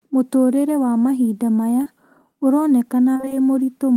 Mũtũrĩre wa mahinda maya ũronekana wĩ mũritũ